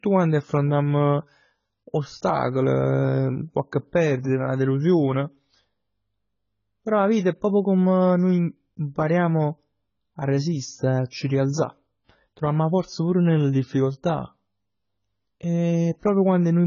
quant affrontamm ostacol, cocche perdita, 'na delusione. Però 'a vita è proprio comm nuje impariamo a resiste, a ci rialzà. Truvamm 'a forza pure nelle difficoltà. E proprio quann nuje